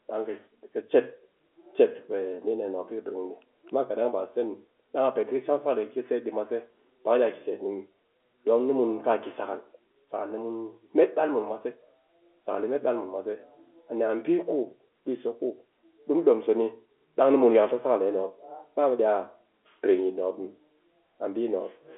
mop, amma kat ɗang baa a sɨse muw, dand pe ti ka shang sakal di ka ki ka seet di mwase, ba ka iya ki seet ni muw, don ni mun kaa ki sakal, sakal ni met bal mun mwase, sakal ni met bal mun mwase, a ni a mbi ku mbiso ku di mu dom so ni, dang ni mun yakal ta sakal dee ni mop, ba mu iya piring yit ni di mop muw, a mbi ni mop